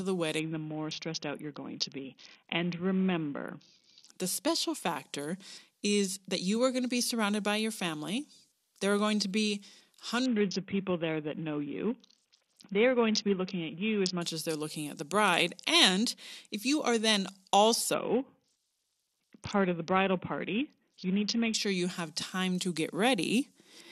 the wedding, the more stressed out you're going to be. And remember, the special factor is that you are going to be surrounded by your family. There are going to be hundreds of people there that know you they are going to be looking at you as much as they're looking at the bride. And if you are then also part of the bridal party, you need to make sure you have time to get ready.